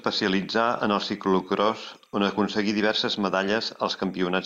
S'especialitzà en el ciclocròs on aconseguí diverses medalles als Campionats